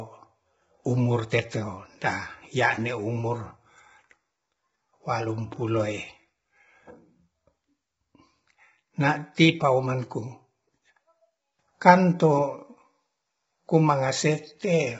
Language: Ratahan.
umur walumpu loe na ti paoman ku kan to kumangase te